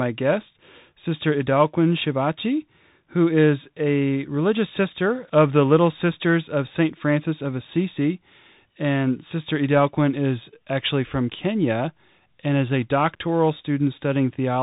my guest, Sister Idalquin Shivachi, who is a religious sister of the Little Sisters of St. Francis of Assisi. And Sister Idalquin is actually from Kenya and is a doctoral student studying